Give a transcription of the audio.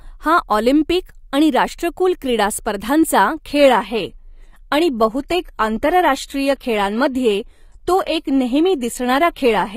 हा ऑलिम्पिक आणि राष्ट्रकुल क्रीडा स्पर्धांचा खेळ आहे आणि बहुतेक आंतरराष्ट्रीय खेळांमध्ये तो एक नेहमी दिसणारा खेळ आहे,